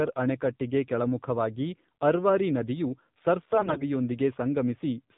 ಅಣೆಕಟ್ಟಿಗೆ ಕೆಳಮುಖವಾಗಿ, ಅರ್ವಾರಿ ನದಿಯು ಸರ್ಸಾ ನದಿಯೊಂದಿಗೆ ಸಂಗಮಿಸಿ